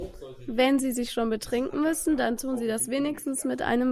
Wenn Sie sich schon betrinken müssen, dann tun Sie das wenigstens mit einem